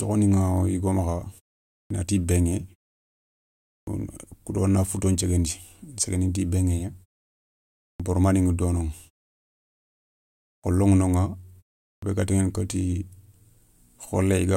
tokhoniŋa igo makha wonati béŋé, kou do a na fouto nthiéguendi, i na séguendini ti béŋé gna, borma ni ŋa donoŋa, kholo ŋa noŋa, fo bé ga taŋana kati, kholé i ga